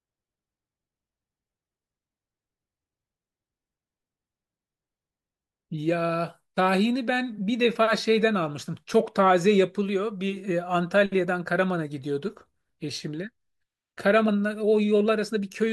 Ya tahini ben bir defa şeyden almıştım. Çok taze yapılıyor. Bir e, Antalya'dan Karaman'a gidiyorduk eşimle. Karaman'la o yollar arasında bir köyün